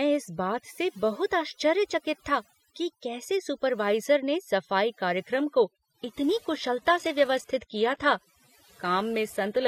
इस बात से बहुत आश्चर्यचकित था कि कैसे सुपरवाइज़र ने सफाई कार्यक्रम को इतनी कुशलता से व्यवस्थित किया था! काम में संतुलन